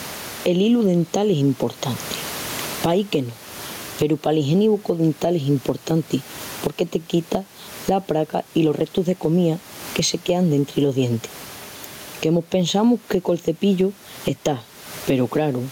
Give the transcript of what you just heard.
El hilu dental es emportanti. Pahi que no peru pala igieni bucodental es emportanti porque te quita la praca i los restus de comías que se quean dentri los dientis. Que mos pensamus que col cepillu está peru craru